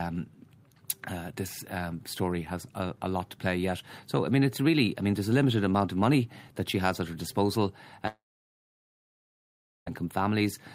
um, uh, this um, story has a, a, lot to play yet. So, I mean, it's really, I mean, there's a limited amount of money that she has at her disposal. Uh, income families.